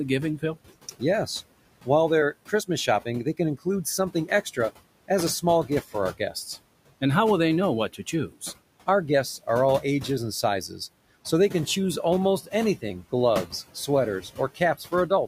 the giving, Phil? Yes. While they're Christmas shopping, they can include something extra as a small gift for our guests. And how will they know what to choose? Our guests are all ages and sizes, so they can choose almost anything gloves, sweaters, or caps for adults,